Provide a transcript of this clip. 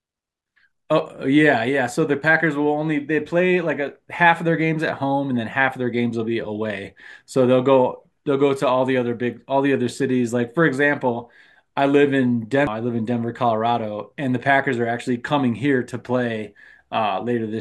Oh yeah, yeah. So the Packers will only they play like a half of their games at home and then half of their games will be away. So they'll go they'll go to all the other big all the other cities. Like for example, I live in Denver I live in Denver, Colorado, and the Packers are actually coming here to play uh later this